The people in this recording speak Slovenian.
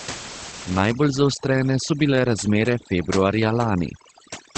Najbolj zaostrene so bile razmere februarja lani.